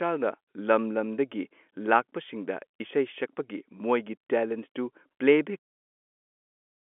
ꯒꯣꯁꯥꯜꯅ ꯂꯝ ꯂꯝꯗꯒꯤ ꯂꯥꯛꯄꯁꯤꯡꯗ ꯏꯁꯩ ꯁꯛꯄꯒꯤ ꯃꯣꯏꯒꯤ ꯇꯦꯂꯦꯟꯠꯇꯨ ꯄ꯭ꯂꯦꯕꯦꯛ ꯁꯤꯡꯒꯔ ꯑꯃ